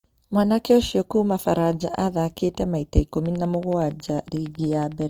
Mwanake ũcio kuuma Faraja athakĩte maita ikũmi na mũgwaja ligi ya mbere